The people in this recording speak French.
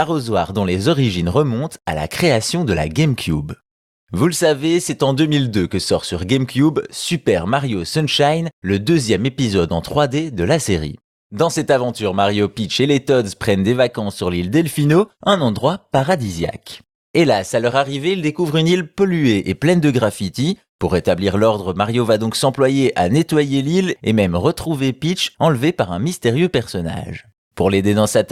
arrosoir dont les origines remontent à la création de la GameCube. Vous le savez, c'est en 2002 que sort sur GameCube Super Mario Sunshine, le deuxième épisode en 3D de la série. Dans cette aventure, Mario, Peach et les Toads prennent des vacances sur l'île Delfino, un endroit paradisiaque. Hélas, à leur arrivée, ils découvrent une île polluée et pleine de graffitis. Pour rétablir l'ordre, Mario va donc s'employer à nettoyer l'île et même retrouver Peach, enlevée par un mystérieux personnage. Pour l'aider dans sa